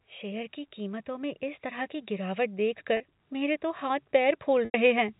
Share की कीमतों में इस तरह की गिरावट देखकर मेरे तो हाथ पैर फूल रहे हैं।